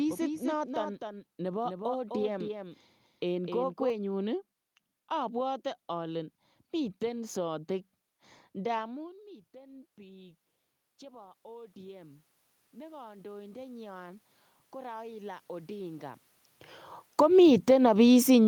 Obisit noton nebo ODM en kokwenyun obwote olee miten sotik ndamun miten biik chebo ODM nekondoindenywan ko Raila Odinga, komiten ofisinywan